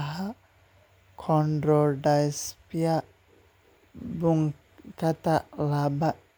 Chondrodysplasia punctata laba